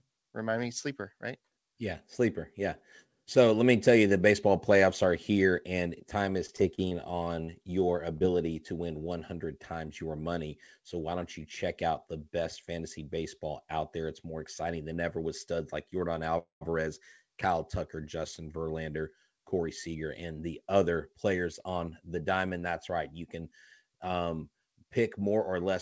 remind me, Sleeper, right? Yeah, Sleeper. Yeah. So let me tell you, the baseball playoffs are here, and time is ticking on your ability to win 100 times your money. So why don't you check out the best fantasy baseball out there? It's more exciting than ever with studs like Yordan Alvarez, Kyle Tucker, Justin Verlander, Corey Seager and the other players on the diamond. That's right. You can um, pick more or less